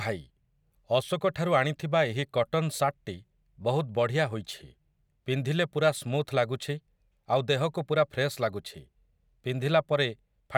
ଭାଇ! ଅଶୋକ ଠାରୁ ଆଣିଥିବା ଏହି କଟନ୍ ସାର୍ଟଟି ବହୁତ ବଢ଼ିଆ ହୋଇଛି । ପିନ୍ଧିଲେ ପୁରା ସ୍ମୁଥ୍ ଲାଗୁଛି ଆଉ ଦେହକୁ ପୁରା ଫ୍ରେସ୍ ଲାଗୁଛି । ପିନ୍ଧିଲାପରେ